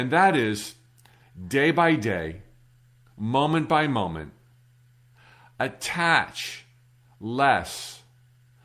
that is day by day, moment by moment, attach less